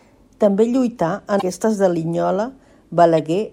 També lluità conquestes de Linyola, Balaguer,